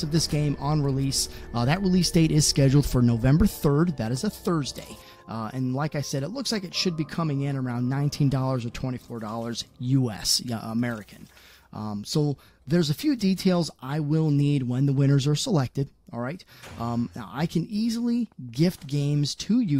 of this game on release. Uh, that release date is scheduled for November 3rd. That is a Thursday. Uh, and like I said, it looks like it should be coming in around $19 or $24 US, American. Um, so there's a few details I will need when the winners are selected. All right. Um, now I can easily gift games to